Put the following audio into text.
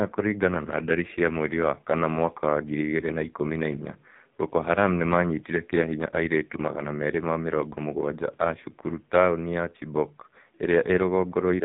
kũringana na ndari cia mweri wa kana mwaka wa ngiri igĩri na ikũmi na inya, Boko Haram nĩmanyitire kĩa hinya airĩtu magana merĩ ma mĩrongo mũgwanja a cukuru tauni-inĩ ya Chibok ĩrĩa ĩ rũgongo rwa